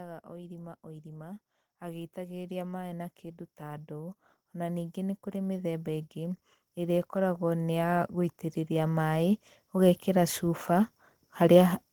o ĩrima o ĩrima agĩitagĩrĩria maaĩ na kĩndũ ta ndoo, na ningĩ nĩ kũrĩ mĩthemba ĩngĩ irĩa ĩkoragwo nĩ ya gũitĩrĩria maaĩ ũgekĩra cuba harĩa